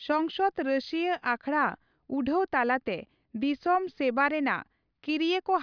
ᱥᱚᱝᱥᱚᱫ ᱨᱟᱹᱥᱤᱭᱟᱹ ᱟᱠᱷᱲᱟ ᱩᱰᱷᱟᱣ ᱛᱟᱞᱟᱛᱮ ᱫᱤᱥᱚᱢ ᱥᱮᱵᱟ ᱨᱮᱱᱟᱜ ᱠᱤᱨᱭᱟᱹ ᱠᱚ